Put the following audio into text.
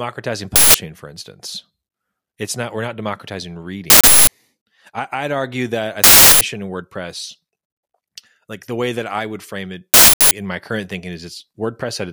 democratizing publishing for instance, it's not we're not democratizing reading. I, I'd argue that I think the mission in WordPress like the way that I would frame it like in my current thinking is it's WordPress at